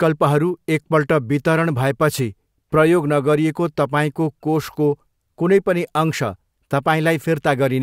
विकल्पहरू एकपल्ट वितरण भएपछि प्रयोग नगरिएको तपाईँको कोषको कुनै पनि अंश तपाईँलाई फिर्ता